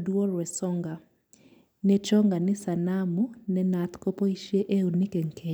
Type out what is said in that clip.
Oduor Wesonga:Nechongani sanamu nenaat kopoishei eunek eng Kenya.